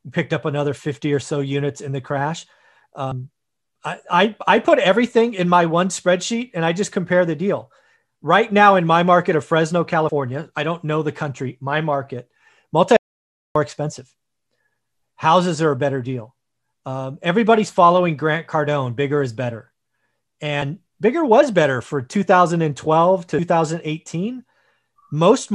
picked up another 50 or so units in the crash. Um, I, I, I put everything in my one spreadsheet and I just compare the deal. Right now in my market of Fresno, California, I don't know the country, my market, multifamily more expensive. Houses are a better deal. Um, everybody's following Grant Cardone, bigger is better. And bigger was better for 2012 to 2018. Most